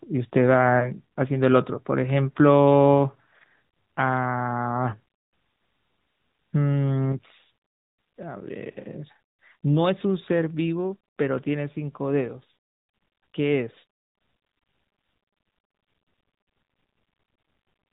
y usted va haciendo el otro. Por ejemplo, ah, mm, ts- a ver, no es un ser vivo, pero tiene cinco dedos. ¿Qué es?